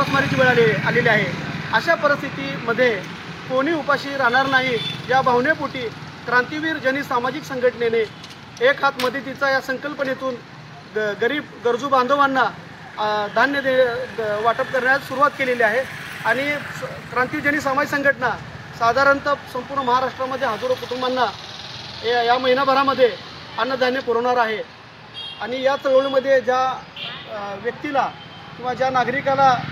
उपासमारीची वेळ आली आलेली आहे अशा परिस्थितीमध्ये कोणी उपाशी राहणार नाही या भावनेपोटी क्रांतीवीर जनी सामाजिक संघटनेने एक हात मदतीचा या संकल्पनेतून ग गरीब गरजू बांधवांना धान्य दे वाटप करण्यास सुरुवात केलेली आहे आणि क्रांतिजनी समाज संघटना साधारणतः संपूर्ण महाराष्ट्रामध्ये हजारो कुटुंबांना या या महिनाभरामध्ये अन्नधान्य पुरवणार आहे आणि या चळवळीमध्ये ज्या व्यक्तीला किंवा ज्या नागरिकाला